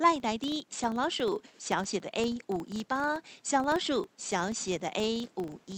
赖呆的小老鼠小写的 A 五一八小老鼠小写的 A 五一